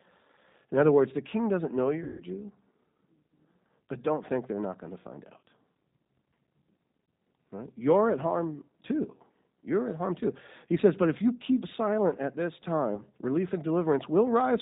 In other words, the king doesn't know you're Jew, but don't think they're not going to find out. Right? You're at harm too. You're at harm too. He says, But if you keep silent at this time, relief and deliverance will rise